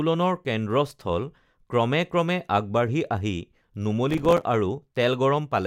আন্দোলনৰ কেন্দ্ৰস্থল ক্ৰমে ক্ৰমে আগবাঢ়ি আহি নুমলীগড় আৰু তেলগৰম